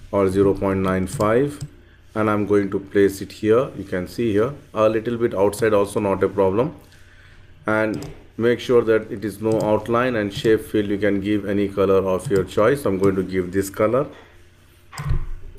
or 0.95 and I'm going to place it here you can see here a little bit outside also not a problem and make sure that it is no outline and shape fill you can give any color of your choice I'm going to give this color